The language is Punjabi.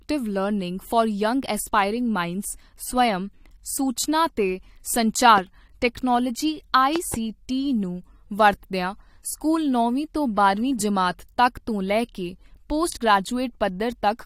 active learning for young aspiring minds ਸਵਯੰ, ਸੂਚਨਾ ਤੇ ਸੰਚਾਰ ਟੈਕਨੋਲੋਜੀ ਆਈਸੀਟੀ ਨੂੰ ਵਰਤਦਿਆਂ ਸਕੂਲ ਨੌਂਵੀਂ ਤੋਂ ਬਾਰਵੀਂ ਜਮਾਤ ਤੱਕ ਤੋਂ ਲੈ ਕੇ ਪੋਸਟ ਗ੍ਰੈਜੂਏਟ ਪੱਧਰ ਤੱਕ